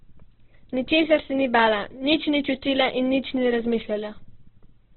Ničesar se ni bala, nič ni čutila in nič ni razmišljala.